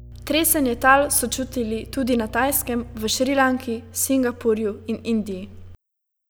Tresenje tal so čutili tudi na Tajskem, v Šrilanki, Singapurju in Indiji.